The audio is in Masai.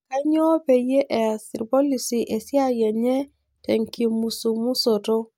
Kanyio peyie eess irpolisi esia enye tenkimusumusoto?